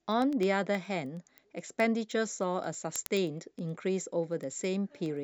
on the other hand expenditure saw a sustained increase over the same period